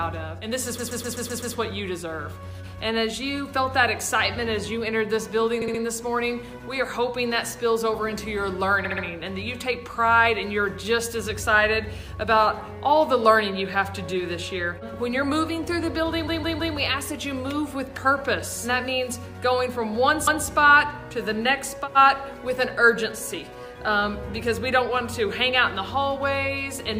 of and this is what you deserve. And as you felt that excitement as you entered this building this morning, we are hoping that spills over into your learning and that you take pride and you're just as excited about all the learning you have to do this year. When you're moving through the building, we ask that you move with purpose. And that means going from one spot to the next spot with an urgency. Um, because we don't want to hang out in the hallways and